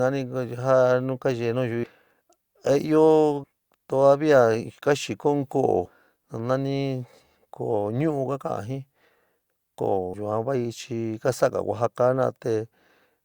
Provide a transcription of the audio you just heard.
nani nu kayee nayiu a io todavía kaxico in ko´o ja nani ko´o ñuu ja kakoó sii koio yua noni ichi kasaga oaxaca jena´ate